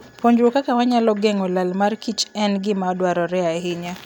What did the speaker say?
Puonjruok kaka wanyalo geng'o lal mar kichen gima dwarore ahinya.